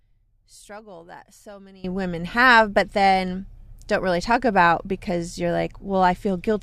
struggle that so many women have, but then don't really talk about because you're like, well, I feel guilty